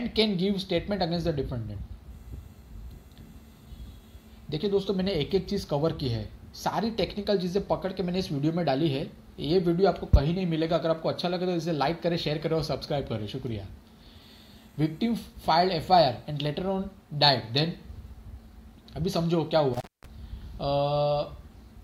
can give statement against the defendant देखिए दोस्तों मैंने एक एक चीज़ कवर की है सारी टेक्निकल चीज़ें पकड़ के मैंने इस वीडियो में डाली है ये वीडियो आपको कहीं नहीं मिलेगा अगर आपको अच्छा लगे तो इसे लाइक करें शेयर करें और सब्सक्राइब करें शुक्रिया victim F I R and later on died then अभी समझो क्या हुआ आ,